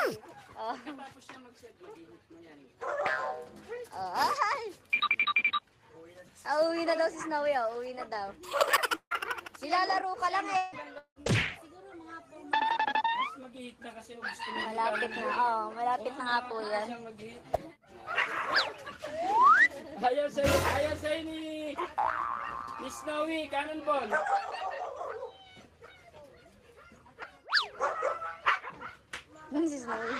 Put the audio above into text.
Oh. Kapapos siya mag-shed, mag na yan. Oh, ay! Oh, uwi na daw si Snowy, oh. Uwi na daw. Nilalaro ka lang eh. Siguro mga po mag-hit na kasi gusto niya. Malapit na, oh. Malapit na nga po yan. Ayaw sa'yo, ayaw sa'yo ni... Ni Snowy, cannonball. Yun si Snow.